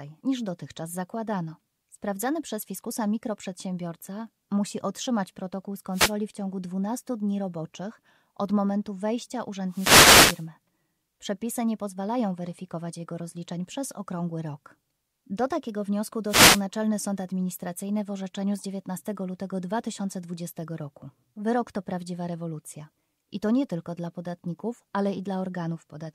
niż dotychczas zakładano. Sprawdzany przez fiskusa mikroprzedsiębiorca musi otrzymać protokół z kontroli w ciągu 12 dni roboczych od momentu wejścia urzędników do firmy. Przepisy nie pozwalają weryfikować jego rozliczeń przez okrągły rok. Do takiego wniosku doszedł Naczelny Sąd Administracyjny w orzeczeniu z 19 lutego 2020 roku. Wyrok to prawdziwa rewolucja. I to nie tylko dla podatników, ale i dla organów